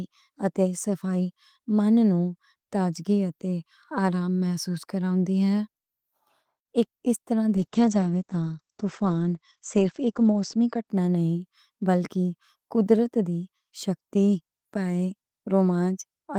تے صفائی منوں تازگی تے آرام محسوس کراندی ہے۔ طوفان صرف اک موسمی کٹنا نہیں بلکہ قدرت دی طاقت، پئے، رومانچ